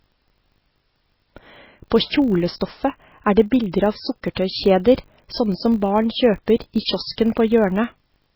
På kjolestoffet er det bilder av sukkertøykjeder, sånne som barn kjøper i kiosken på hjørnet.